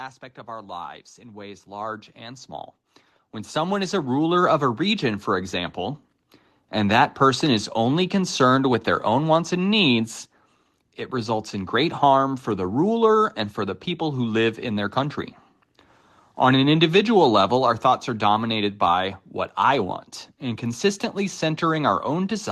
aspect of our lives in ways large and small. When someone is a ruler of a region, for example, and that person is only concerned with their own wants and needs, it results in great harm for the ruler and for the people who live in their country. On an individual level, our thoughts are dominated by what I want, and consistently centering our own